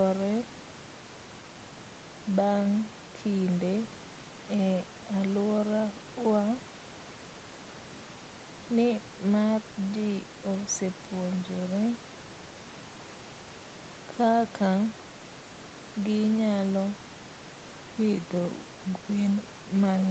bang' kinde e aluora wa ni mar ji osepuonjore kaka ginyalo pidho gwen